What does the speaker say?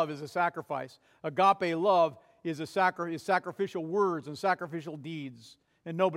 is a sacrifice. Agape love is, a sacri- is sacrificial words and sacrificial deeds. And nobody